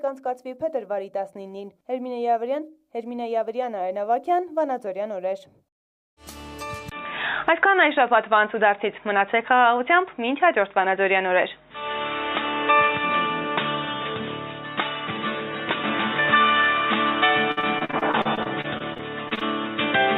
կանցկացվի փետրվարի 19-ին։ Հերմինե Յավրյան, Հերմինե Յավրյան, Արենավակյան, Վանաձորյան օրեր։ Այսքան այս շաբաթվա անցուդարձից մնացեք խաղաղությամբ, ոչ հաջորդ վանաձորյան օրեր։